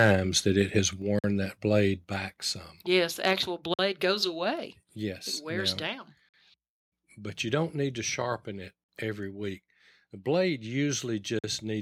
times that it has worn that blade back some. Yes, the actual blade goes away. Yes. It wears now, down. But you don't need to sharpen it every week. The blade usually just needs